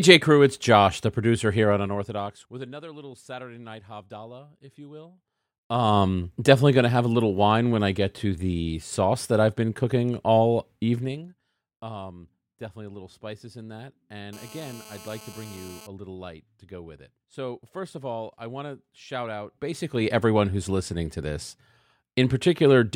J. Crew, it's Josh, the producer here on Unorthodox, with another little Saturday night Havdalah, if you will. Um, definitely going to have a little wine when I get to the sauce that I've been cooking all evening. Um, definitely a little spices in that. And again, I'd like to bring you a little light to go with it. So, first of all, I want to shout out basically everyone who's listening to this, in particular,